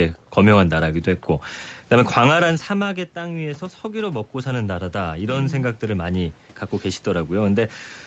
거명한 나라기도 했고 그다음에 광활한 사막의 땅 위에서 석유로 먹고 사는 나라다 이런 음. 생각들을 많이 갖고 계시더라고요. 근데